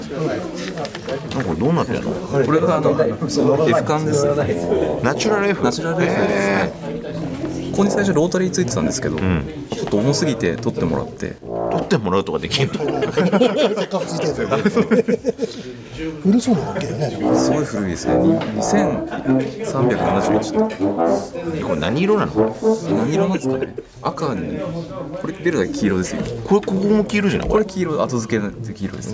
ど。なんかどうなってるの？これがあの F 管です。ナチュラル F。ナチュラル F ですね。ここに最初ロータリーついてたんですけど、ちょっと重すぎて取ってもらって。取ってもらうとかできるのせっかくついてる古そうなだけねすごい古いですね2370円これ何色なの何色なんですかね赤にこれ出るだけ黄色ですよこれここも黄色じゃないこれ黄色後付けで黄色です